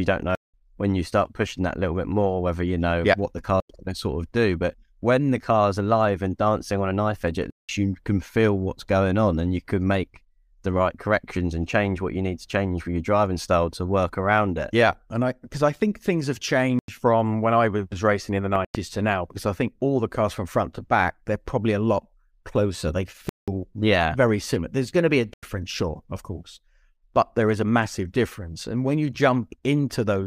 don't know when you start pushing that little bit more whether you know yeah. what the car's going to sort of do. But when the car's alive and dancing on a knife edge, at least you can feel what's going on and you can make the right corrections and change what you need to change for your driving style to work around it. Yeah, and I because I think things have changed from when I was racing in the 90s to now because I think all the cars from front to back they're probably a lot closer. They feel yeah, very similar. There's going to be a difference sure, of course. But there is a massive difference. And when you jump into those